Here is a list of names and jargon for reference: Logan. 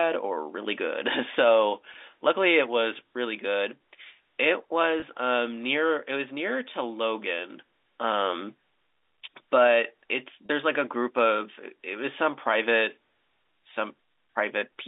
or really good. So luckily it was really good. It was um near it was nearer to Logan. Um but it's there's like a group of it was some private some private